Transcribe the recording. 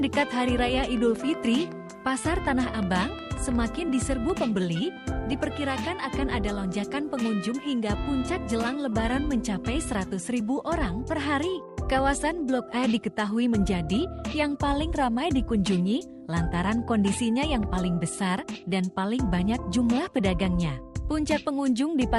dekat Hari Raya Idul Fitri, pasar Tanah Abang semakin diserbu pembeli, diperkirakan akan ada lonjakan pengunjung hingga puncak jelang lebaran mencapai 100.000 orang per hari. Kawasan Blok A diketahui menjadi yang paling ramai dikunjungi lantaran kondisinya yang paling besar dan paling banyak jumlah pedagangnya. Puncak pengunjung di